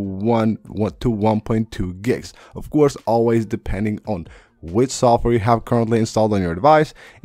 1, 1 to 1.2 gigs, of course always depending on which software you have currently installed on your device